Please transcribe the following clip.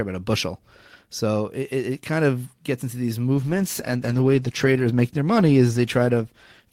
but a bushel. So it, it kind of gets into these movements, and, and the way the traders make their money is they try to